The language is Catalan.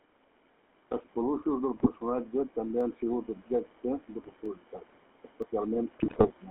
Els peluixos del personatge també han sigut objecte de popularitat, especialment entre els